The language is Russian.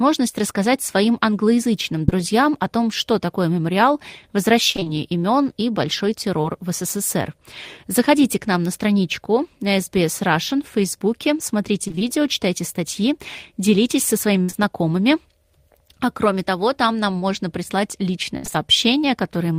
возможность рассказать своим англоязычным друзьям о том, что такое мемориал, возвращение имен и большой террор в СССР. Заходите к нам на страничку на SBS Russian в Фейсбуке, смотрите видео, читайте статьи, делитесь со своими знакомыми – а кроме того, там нам можно прислать личное сообщение, которое мы